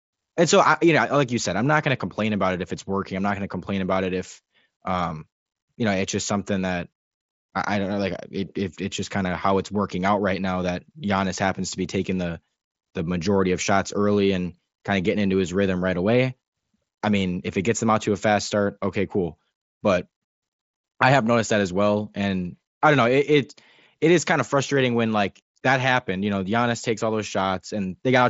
and so I, you know, like you said, I'm not going to complain about it if it's working. I'm not going to complain about it if, um, you know, it's just something that I, I don't know, like it, it it's just kind of how it's working out right now that Giannis happens to be taking the the majority of shots early and kind of getting into his rhythm right away. I mean, if it gets them out to a fast start, okay, cool. But I have noticed that as well. And I don't know, it it, it is kind of frustrating when like that happened. You know, Giannis takes all those shots and they got out